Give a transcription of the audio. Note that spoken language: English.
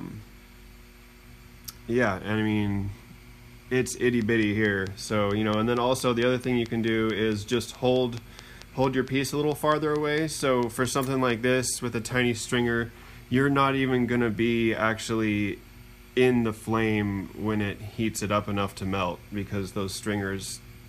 yeah, and I mean, it's itty bitty here. So, you know, and then also the other thing you can do is just hold hold your piece a little farther away. So for something like this with a tiny stringer, you're not even going to be actually in the flame when it heats it up enough to melt because those stringers